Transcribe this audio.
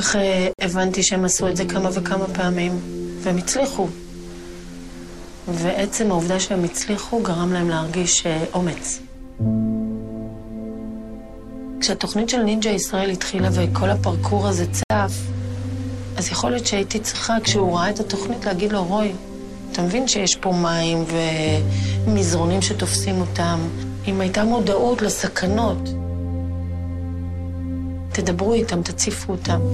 כך אה, הבנתי שהם עשו את זה כמה וכמה פעמים, והם הצליחו. ועצם העובדה שהם הצליחו גרם להם להרגיש אה, אומץ. כשהתוכנית של נינג'ה ישראל התחילה וכל הפרקור הזה צף, אז יכול להיות שהייתי צריכה, כשהוא ראה את התוכנית, להגיד לו, רוי, אתה מבין שיש פה מים ומזרונים שתופסים אותם, אם הייתה מודעות לסכנות. תדברו איתם, תציפו אותם.